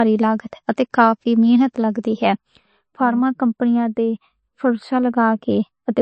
بھاری لاگت اتے کافی مہنگائی لگدی ہے۔ اتے